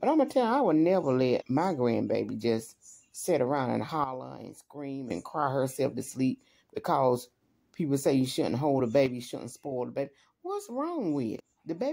But I'm gonna tell you, I would never let my grandbaby just sit around and holler and scream and cry herself to sleep because people say you shouldn't hold a baby, you shouldn't spoil the baby. What's wrong with The baby